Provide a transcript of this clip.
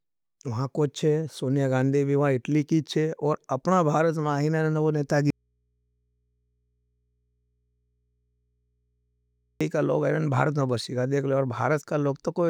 वहाँ कोछ है, सुनिया गांदे भी इटली की छे, और अपना भारत में आहिने नवो नेटागिरी का लोग भारत में बसीगा, और भारत का लोग तो कोई